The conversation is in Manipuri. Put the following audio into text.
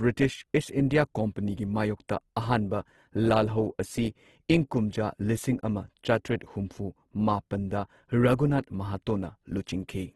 ꯕ꯭ꯔꯤꯇꯤꯁ ꯏꯁꯠ ꯏꯟꯗꯤꯌꯥ ꯀꯝꯄꯅꯤꯒꯤ ꯃꯥꯢꯌꯣꯛꯇ ꯑꯍꯥꯟꯕ ꯂꯥꯜꯍꯧ ꯑꯁꯤ ꯏꯪ ꯀꯨꯝꯖꯥ ꯂꯤꯁꯤꯡ ꯑꯃ ꯆꯥꯇ꯭ꯔꯦꯠ ꯍꯨꯝꯐꯨ ꯃꯥꯄꯟꯗ ꯔꯘꯨꯅꯥꯊ ꯃꯍꯥꯇꯣꯅ ꯂꯨꯆꯤꯡꯈꯤ꯫